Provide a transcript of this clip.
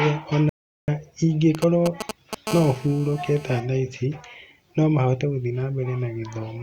ona ingĩ korwo no hurũke ta thaa ici no mahote gũthiĩ na mbere na gĩthomo.